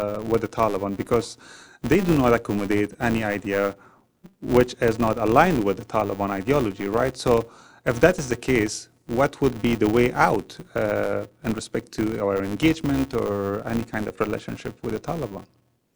with the Taliban because they do not accommodate any idea which is not aligned with the Taliban ideology, right? So, if that is the case, what would be the way out uh, in respect to our engagement or any kind of relationship with the Taliban?